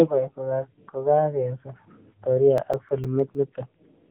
Kiboiboi kokakasir historia ak filimit nitok.